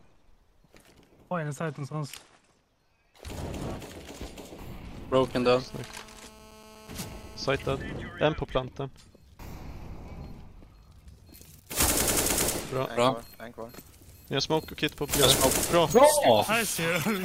Var är den sajt någonstans? Broken död. Sight dead. En på planten. Bra. En kvar. En kvar. Ni har smoke och kit på Björk. Bra! Bra! Här ser du,